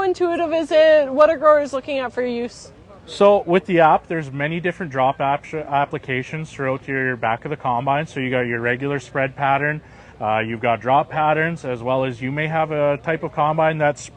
intuitive is it? What are growers looking at for use? So with the app, there's many different drop applications throughout your back of the combine. So you got your regular spread pattern, uh, you've got drop patterns, as well as you may have a type of combine that